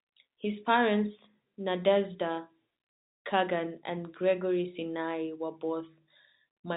His parents, Nadezda Kagan and Gregory Sinai, were both